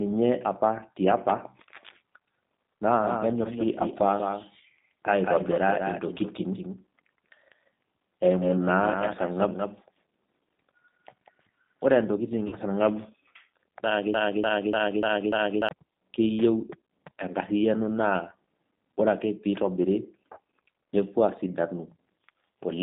ninye apa tiapa, naa kenyorri apa aitobira intokiting, eimu naa esarng'ab. Ore ntokiting esarng'ab, na keyieu enkarriyiano naa ore ake pitobiri, nepuo asidanu